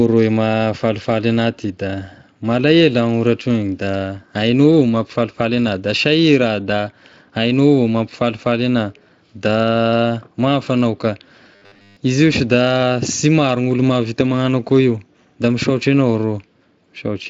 rô e mahafalifaly anahy ty da malaelo aho noratroigny da haignao avao ny mampifalifaly anahy, da sahira ah da haignao avao mampifalifaly anahy, da mafy agnao ka, izy io shy da sy maro gn'olo mahavita magnano akoa io da misaotry agnao rô, misaotry.